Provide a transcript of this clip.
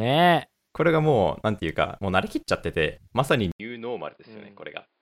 ねえ。これがもう、なんていうか、もう慣れきっちゃってて、まさにニューノーマルですよね、うん、これが。